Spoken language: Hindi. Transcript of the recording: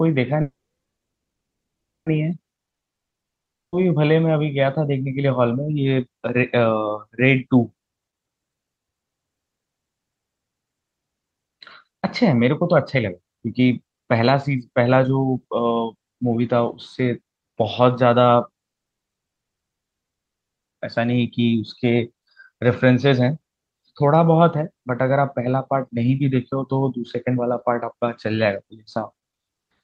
कोई देखा नहीं है मूवी भले मैं अभी गया था देखने के लिए हॉल में ये रे, अ, रेड टू अच्छा है मेरे को तो अच्छा ही लगा क्योंकि पहला सीज पहला जो मूवी था उससे बहुत ज्यादा ऐसा नहीं कि उसके रेफरेंसेस हैं थोड़ा बहुत है बट अगर आप पहला पार्ट नहीं भी देखे हो तो सेकंड वाला पार्ट आपका चल जाएगा तो ऐसा